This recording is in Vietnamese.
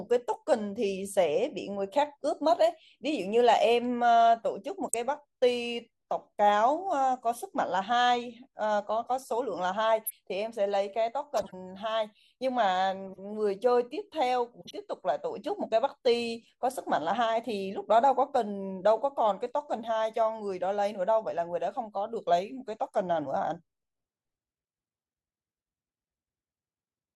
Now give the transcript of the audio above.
cái token thì sẽ bị người khác cướp mất đấy ví dụ như là em ờ, tổ chức một cái party tộc cáo ờ, có sức mạnh là hai ờ, có có số lượng là hai thì em sẽ lấy cái token hai nhưng mà người chơi tiếp theo cũng tiếp tục lại tổ chức một cái party có sức mạnh là hai thì lúc đó đâu có cần đâu có còn cái token hai cho người đó lấy nữa đâu vậy là người đó không có được lấy một cái token nào nữa hả anh